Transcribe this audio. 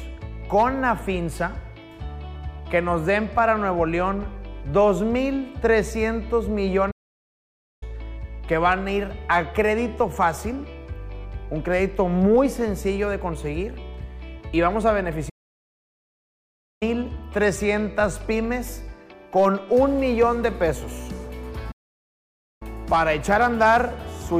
con la finza que nos den para Nuevo León 2.300 millones que van a ir a crédito fácil, un crédito muy sencillo de conseguir y vamos a beneficiar 2.300 pymes con un millón de pesos, para echar a andar su